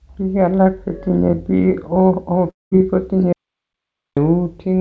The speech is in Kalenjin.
Biik alak chetinye BOOP kotinye neuu